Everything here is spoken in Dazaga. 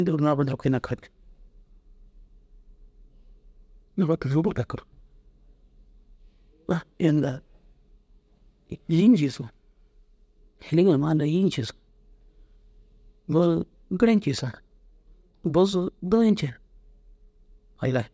ndurur aba nduru kui nakir. Nufatu buru dakir ah inda îyi jigisoo helige numa alla i îyi njigisoo buzu gêre njigisoo buzu dôwu ñen walla yi